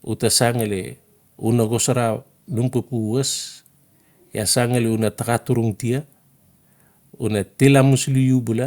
u ta san ngali una xosara nom xa pu was, iaa san ngali una taxa turung tia una til amusili iu bula.